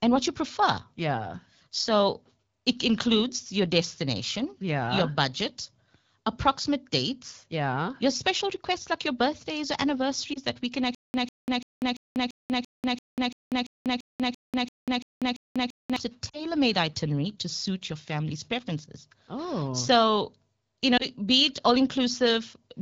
And what you prefer. Yeah. So it includes your destination, yeah. your budget, approximate dates. Yeah. Your special requests like your birthdays or anniversaries that we can actually a tailor made itinerary to suit your family's preferences. Oh. So, you know, be it all inclusive,